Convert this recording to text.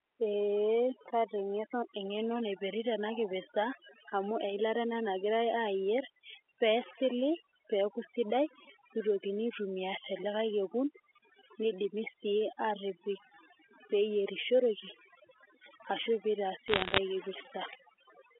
Eh kaata engeno napirita ena kipeta amu eilata ena nagirae ayier peyie esili pee eaku sidai pee itokini aitumia te likae kekun nidim sii atipik peeyierishoreki ashu pee itaasi ekae kipirta.